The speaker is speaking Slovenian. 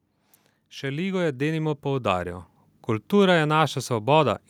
Šeligo je denimo poudarjal: "Kultura je naša svoboda